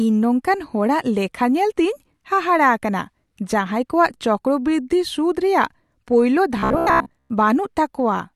ᱤᱧ ᱱᱚᱝᱠᱟᱱ ᱦᱚᱲᱟᱜ ᱞᱮᱠᱷᱟ ᱧᱮᱞᱛᱮᱧ ᱦᱟᱦᱟᱲᱟ ᱟᱠᱟᱱᱟ ᱡᱟᱦᱟᱸᱭ ᱠᱚᱣᱟᱜ ᱪᱚᱠᱨᱚᱼᱵᱨᱤᱫᱽᱫᱷᱤ ᱥᱩᱫᱽ ᱨᱮᱭᱟᱜ ᱯᱳᱭᱞᱳ ᱫᱷᱟᱨᱚᱱᱟ ᱵᱟᱹᱱᱩᱜ ᱛᱟᱠᱚᱣᱟ ᱾